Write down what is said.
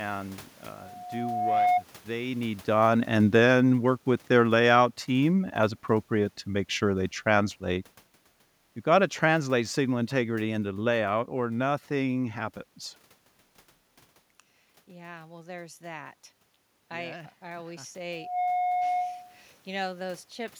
and uh, do what they need done, and then work with their layout team as appropriate to make sure they translate. You've got to translate signal integrity into layout, or nothing happens. Yeah, well, there's that. Yeah. I I always say you know, those chips